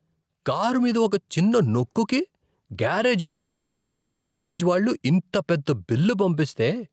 car మీద ఒక చిన్న నొక్కుకి గ్యారేజ్ వాళ్ళు ఇంత పెద్ద బిల్లు పంపిస్తే,